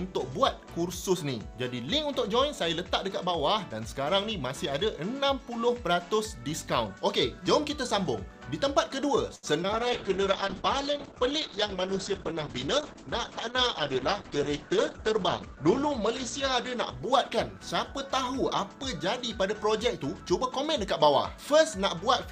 untuk buat kursus ni jadi link untuk join saya letak dekat bawah dan sekarang ni masih ada 60% discount okey jom kita sambung di tempat kedua, senarai kenderaan paling pelik yang manusia pernah bina nak tak nak adalah kereta terbang. Dulu Malaysia ada nak buat kan? Siapa tahu apa jadi pada projek tu? Cuba komen dekat bawah. First, nak buat